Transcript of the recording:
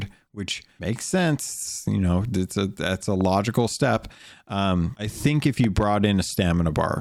which makes sense. You know, it's a that's a logical step. Um, I think if you brought in a stamina bar,